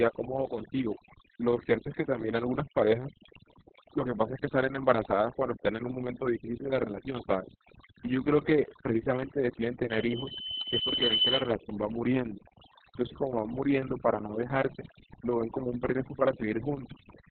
cómodo contigo. Lo cierto es que también algunas parejas lo que pasa es que salen embarazadas cuando están en un momento difícil de la relación, ¿sabes? Y yo creo que precisamente deciden tener hijos es porque ven que la relación va muriendo. Entonces, como van muriendo para no dejarse, lo ven como un pretexto para seguir juntos.